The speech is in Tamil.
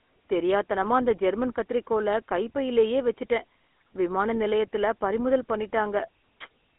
தெரியாத்தனமா அந்த ஜெர்மன் கத்திரிக்கோல கைப்பையிலேயே வெச்சிட்டேன். விமான நிலையத்துல பறிமுதல் பண்ணிட்டாங்க. ப்ச்.